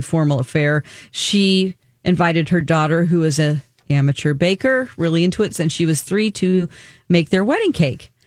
formal affair. She invited her daughter, who is a amateur baker, really into it since she was three, to make their wedding cake.